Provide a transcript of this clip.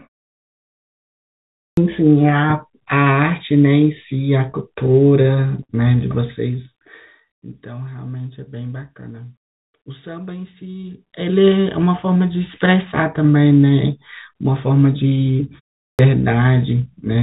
Sim, sim, é a, a arte, né, em si, a cultura, né, de vocês Então, realmente é bem bacana. O samba em si, ele é uma forma de expressar também, né? Uma forma de liberdade, né?